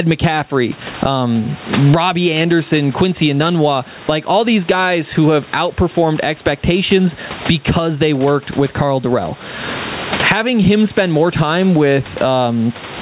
McCaffrey, um, Robbie Anderson, Quincy Enunwa, Like all these guys who have outperformed expectations, because they worked with Karl Dorrell. Having him spend more time with um,